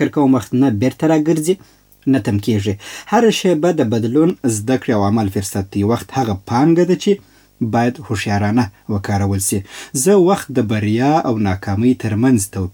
کوم وخت نه بېرته راګرځي، نه تم کېږي. هره شېبه د بدلون، زده‌کړې او عمل فرصت دی. وخت هغه پانګه ده چې باید هوښیارانه وکارول سي. زه وخت د بریا او ناکامۍ ترمنځ توپیر